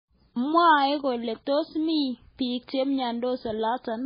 Mwaat kele tos mi bik chemnyandos olotok.